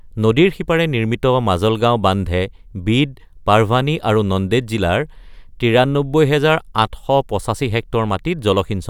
নদীৰ সিপাৰে নিৰ্মিত মাজলগাঁও বান্ধে বিড, পাৰভানী আৰু নন্দেদ জিলাৰ ৯৩,৮৮৫ হেক্টৰ মাটিত জলসিঞ্চন